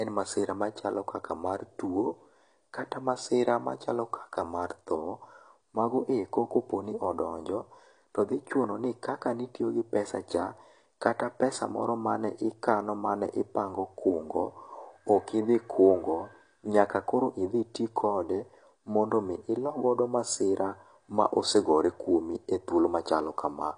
en masira machalo kaka mar tuo, kata masira machalo kaka mar tho. Mano eko kadipo ni odonjo to dhi chuno ni kaka ne itiyo gi pesa cha, kata pesa moro ma ne ikano mane ipango kungo ok idhi kungo. Nyaka koro idhi ti kode ilogo masira mosegore kuomi ethuolo machalo kama.